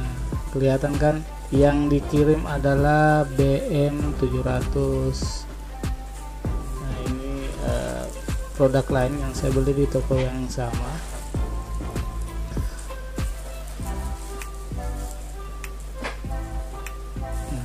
kelihatan kan yang dikirim adalah BM 700 produk lain yang saya beli di toko yang sama nah,